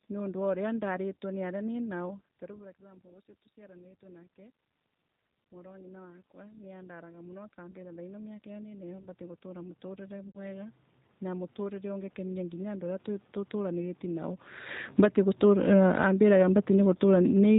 niundu wa uria ndaritwe ni aria ni nao, tariu for example ucio tuciaraniritwe nake, muuru wa ngina wakwa, niandaraga muno akambira thaino miaka iyo ninayo mvote gutura muturire mwega na muture ungikenera nginya andu aria tuturaniririti nao. Mbatiee gutura ambiraga mbatie gutura ni